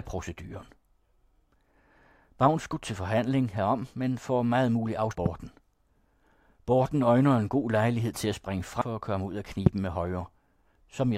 efterproceduren. Bavnsgaard til forhandling herom, men får meget mulig afslag Borten. Borten øjner en god lejlighed til at springe fra for at komme ud af kniben med højre som i